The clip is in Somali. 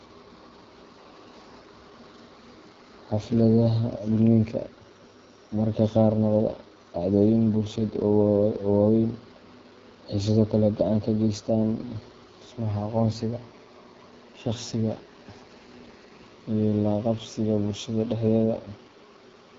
Xafladaha gudniinka, oo mararka qaar noqda dhacdooyin bulsheed oo wayn, waxay sidoo kale gacan ka geystaan dhismaha aqoonsiga shakhsiga iyo la-qabsiga bulshada dhexdeeda.